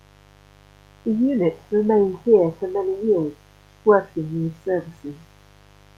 The units remained here for many years working these services.